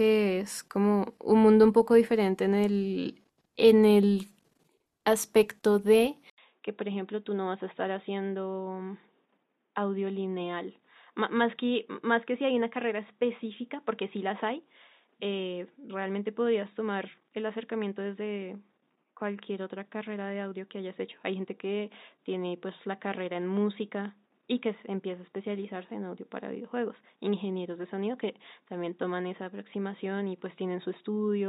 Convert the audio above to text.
que es como un mundo un poco diferente en el, en el aspecto de que, por ejemplo, tú no vas a estar haciendo audio lineal. Ma- más que, más que si hay una carrera específica, porque sí las hay, eh, realmente podrías tomar el acercamiento desde cualquier otra carrera de audio que hayas hecho. Hay gente que tiene pues la carrera en música y que se- empieza a especializarse en audio para videojuegos. Ingenieros de sonido que también toman esa aproximación y pues tienen su estudio,